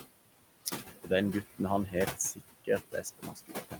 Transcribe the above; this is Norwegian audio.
Og den gutten, han het sikkert Espen Askeladd, tenker